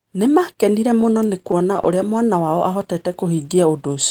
Nĩ maakenire mũno nĩ kuona ũrĩa mwana wao aahotete kũhingia ũndũ